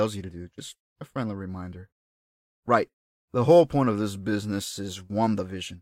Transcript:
tells you to do, just a friendly reminder. Right, the whole point of this business is WandaVision.